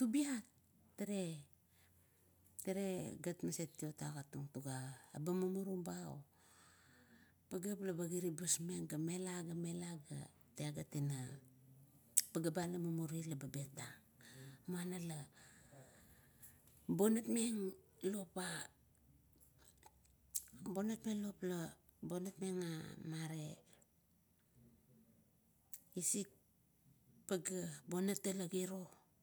maumau ga ure naga pang.